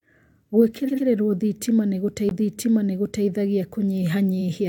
Gũĩkĩrĩrwo thitima nĩ gũteithagia kũnyihanyihia